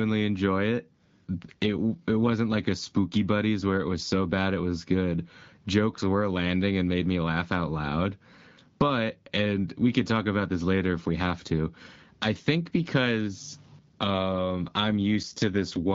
enjoy it. It it wasn't like a spooky buddies where it was so bad it was good. Jokes were landing and made me laugh out loud. But and we could talk about this later if we have to. I think because um, I'm used to this one